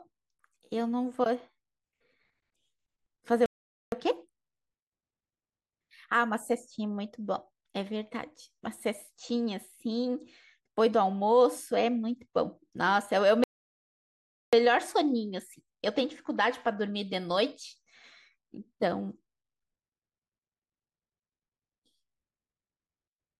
Eu não vou fazer o quê? Ah, uma cestinha muito bom. É verdade. Uma cestinha assim Depois do almoço é muito bom. Nossa, é o é o melhor soninho, assim. Eu tenho dificuldade para dormir de noite, então